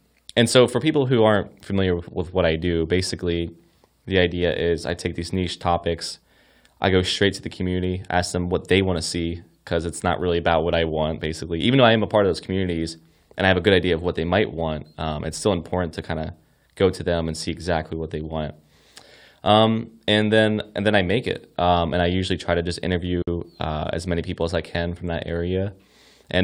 and so, for people who aren't familiar with, with, what I do, basically the idea is I take these niche topics, I go straight to the community, ask them what they want to see because it's not really about what I want, basically. Even though I am a part of those communities and I have a good idea of what they might want, um, it's still important to kind of go to them and see exactly what they want. Um, and then and then I make it, um, and I usually try to just interview uh, as many people as I can from that area. And